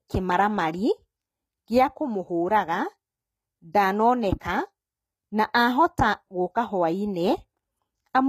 kĩmaramarĩ gĩa kũmũhũraga, ndanoneka, na ahota gũka hwa-inĩ